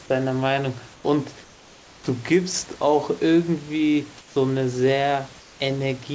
deiner Meinung. Und du gibst auch irgendwie so eine sehr